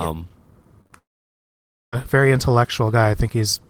Um, a very intellectual guy. I think he's